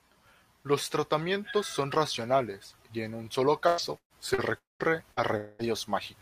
Los tratamientos son racionales, y en un sólo caso se recurre a remedios mágicos.